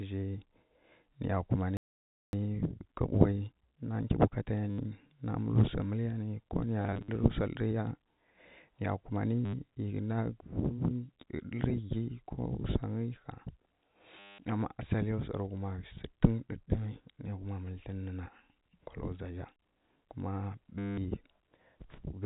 zhi, nǝya kumanǝ na nggyi bukataya na mǝlǝ swa mǝlǝ ya nǝ ko nya lǝrǝ swa lǝrǝ ya nǝya kumanǝ lǝrǝ ghyi ko wu swangǝ ƙha dama asaliya swarǝ ghuma sǝ tun ɗǝɗǝmi nǝ ghuma thlǝn na nkwala ndzwa zha kuma ɓaiyi